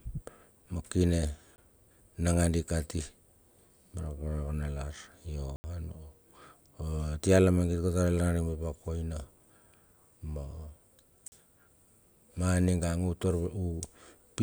ma kine. Nagandi kati ma rakaraka nalar yo atia lamagit ka tar a lar mep akoina ma a niga utar u